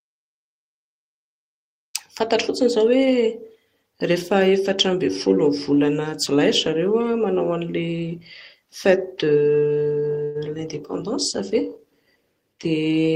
fantatro fotsiny izao hoe rehefa efatra ambin'ny folon'ny volana jolay ry zareo no manao an'ilay fête de l'indépendance ve? Dia